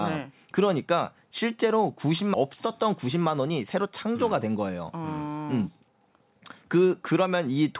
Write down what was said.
네. 그러니까 실제로 90만 없었던 90만 원이 새로 창조가 음. 된 거예요. 어. 음. 음. 그 그러면 이